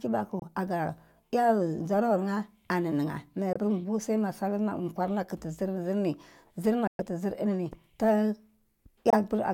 kiɓəku agye elgeralnye ani niyne mayepur sai nasarana nkwarna kiti zirni kwarna kiti zir ininii, ta kiyapur